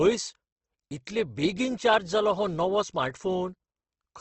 आवयस, इतले बेगीन चार्ज जालो हो नवो स्मार्टफोन?